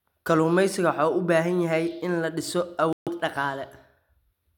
Kalluumaysigu waxa uu u baahan yahay in la dhiso awood dhaqaale.